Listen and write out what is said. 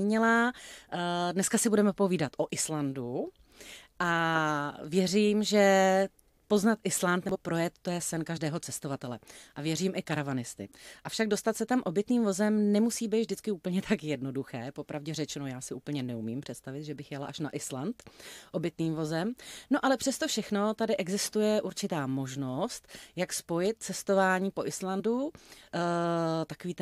nezmínila. Eh, dneska si budeme povídat o Islandu. A věřím, že Poznat Island nebo projet, to je sen každého cestovatele. A věřím i karavanisty. Avšak dostat se tam obytným vozem nemusí být vždycky úplně tak jednoduché. Popravdě řečeno, já si úplně neumím představit, že bych jela až na Island obytným vozem. No ale přesto všechno tady existuje určitá možnost, jak spojit cestování po Islandu, eh, takový